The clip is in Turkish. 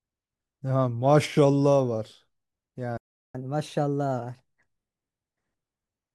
Ya maşallah var. Yani maşallah var.